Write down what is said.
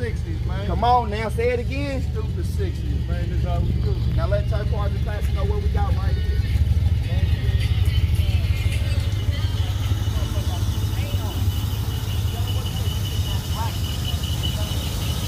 60s, man. Come on now. Say it again. Stupid 60s, man. That's all we do. Now let Turf Cars Classic know what we got